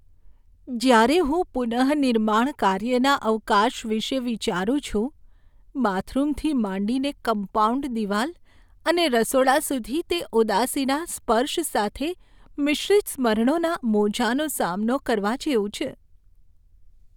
જ્યારે હું પુનઃનિર્માણ કાર્યના અવકાશ વિશે વિચારું છું, બાથરૂમથી માંડીને કમ્પાઉન્ડ દિવાલ અને રસોડા સુધી તે ઉદાસીના સ્પર્શ સાથે મિશ્રિત સ્મરણોના મોજાંનો સામનો કરવા જેવું છે.